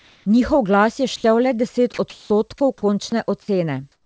Njihov glas je štel le deset odstotkov končne ocene.